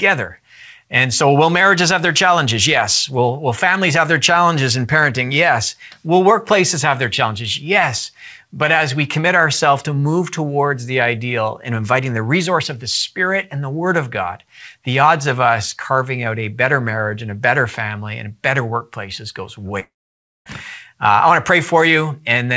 together. And so, will marriages have their challenges? Yes. Will, will families have their challenges in parenting? Yes. Will workplaces have their challenges? Yes. But as we commit ourselves to move towards the ideal and inviting the resource of the Spirit and the Word of God, the odds of us carving out a better marriage and a better family and better workplaces goes way uh, I want to pray for you, and